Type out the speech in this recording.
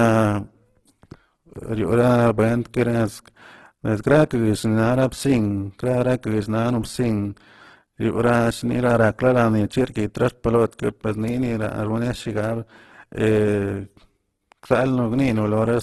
riora bientrkewens edrakus snabsin raknos nabsin nyora shnirarokla lanirchikit xnia palotke nini nalonia shinal klalə lo binola lesto